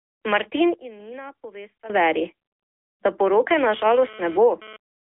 Martin in Nina povesta Veri, da poroke na žalost ne bo.